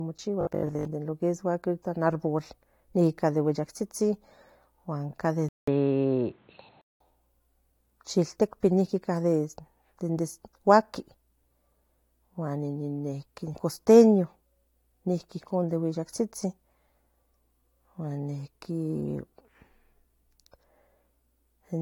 árbol niqui va de gueyaktsitsi de chiltelpi de guaki guan de costello niqui de gueyaktsitsi